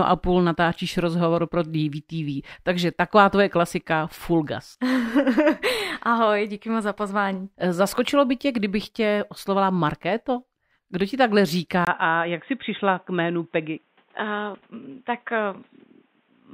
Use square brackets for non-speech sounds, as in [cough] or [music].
a půl natáčíš rozhovor pro DVTV. Takže taková tvoje klasika full gas. [laughs] Ahoj, díky moc za pozvání. Eh, zaskočilo by tě, kdybych tě oslovala Markéto? Kdo ti takhle říká a jak jsi přišla k jménu Peggy? Uh, eh, tak uh,